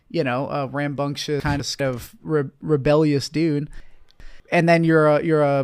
you know, a rambunctious kind of re- rebellious dude, and then you're a you're a